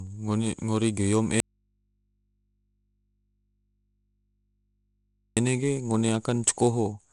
ngori goyom ene ene ge ngone cikoho